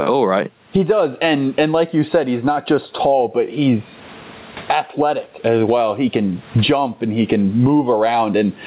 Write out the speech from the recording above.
all right. He does, and and like you said, he's not just tall, but he's athletic as well. He can jump and he can move around, and